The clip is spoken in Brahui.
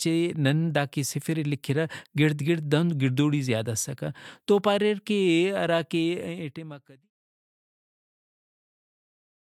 نن داکہ صفر لکھرہ گڑد گڑدان گڑدوڑی زیادہ اسکہ۔ تو پاریر کہ ہراکہ اے ٹائما قدیم زمانہ نا ہیتے کیرہ